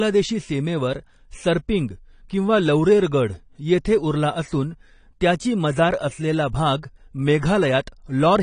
बांगलादेशी सीमेवर सरपिंग किंवा लौरेरगढ येथे उरला असून त्याची मजार असलेला भाग मेघालयात लॉर